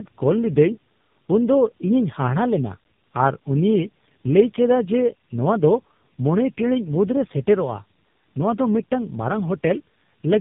ᱠᱚᱞ ᱞᱤᱫᱟᱹᱧ ᱩᱱᱫᱚ ᱤᱧᱤᱧ ᱦᱟᱦᱟᱲᱟᱜ ᱞᱮᱱᱟ ᱟᱨ ᱩᱱᱤᱭ ᱞᱟᱹᱭ ᱠᱮᱫᱟ ᱡᱮ ᱱᱚᱣᱟ ᱫᱚ ᱕ ᱴᱤᱲᱤᱡ ᱢᱩᱫᱽᱨᱮ ᱥᱮᱴᱮᱨᱚᱜᱼᱟ ᱾ ᱱᱚᱶᱟ ᱫᱚ ᱢᱤᱫᱴᱟᱝ ᱢᱟᱨᱟᱝ ᱦᱳᱴᱮᱞ